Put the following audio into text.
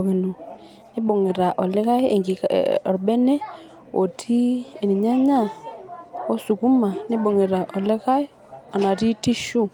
airorokino ,nibungita olikae enkika, orbene otii irnyanya osukuma nibungita olikae enatii tissue